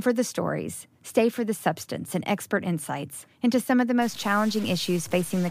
for the stories stay for the substance and expert insights into some of the most challenging issues facing the